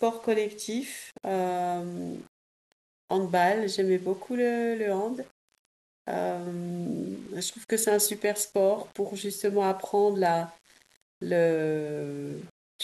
sports collectifs. Euh, handball, j'aimais beaucoup le, le hand. Euh, je trouve que c'est un super sport pour justement apprendre la, le, tu